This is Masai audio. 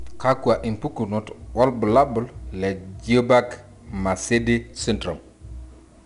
Kakwa impukunot wobulabul le Juberg Marsidi syndrome?